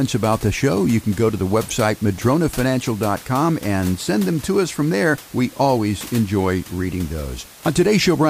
about the show, you can go to the website madronafinancial.com and send them to us from there. We always enjoy reading those. On today's show, Brian,